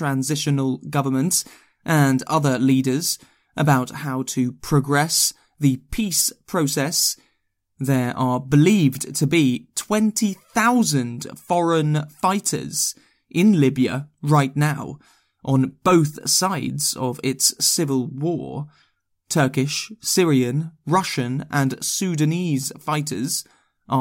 transitional government and other leaders about how to progress the peace process. There are believed to be 20,000 foreign fighters in Libya right now on both sides of its civil war. Turkish, Syrian, Russian, and Sudanese fighters are